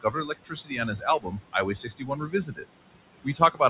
discovered electricity on his album Highway 61 Revisited. We talk about